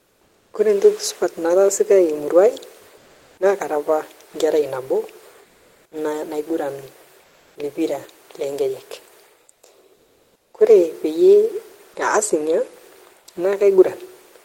kore ntoki supat natasika murua hai naa karaa apa kerai naboo naguran pira leng'ejek, kore payee ahas nia naa kaiguran